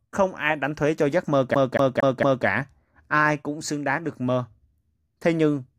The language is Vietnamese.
không ai đánh thuế cho giấc mơ cả. Ai cũng xứng đáng được mơ. Thế nhưng,